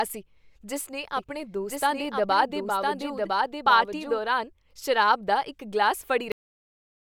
ਸੀ ਜਿਸ ਨੇ ਆਪਣੇ ਦੋਸਤਾਂ ਦੇ ਦਬਾਅ ਦੇ ਬਾਵਜੂਦ ਪਾਰਟੀ ਦੌਰਾਨ ਸ਼ਰਾਬ ਦਾ ਇੱਕ ਗਲਾਸ ਫੜੀ